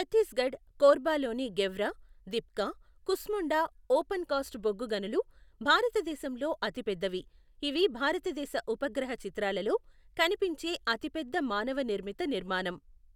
ఛత్తీస్గఢ్, కోర్బాలోని Gevra, Dipka, Kusmunda open cast బొగ్గు గనులు భారతదేశంలో అతిపెద్దవి, ఇవి భారతదేశ ఉపగ్రహ చిత్రాలలో కనిపించే అతిపెద్ద మానవ నిర్మిత నిర్మాణం.